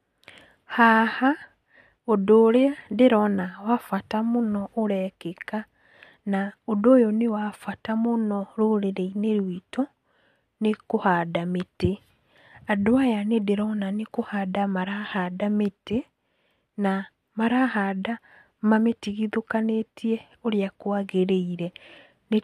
Haha ũndũ ũrĩa ndĩrona wa bata mũno ũrekĩka, na ũndũ ũyũ nĩ wa bata mũno rũrĩrĩ-inĩ rwĩtũ nĩ kũhanda mĩtĩ. Andũ aya nĩndĩrona nĩ kũhanda marahanda mĩtĩ, na marahanda mamĩtigithũkanĩtie ũrĩa kwagĩrĩire